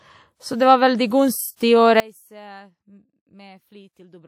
Så det var veldig gunstig å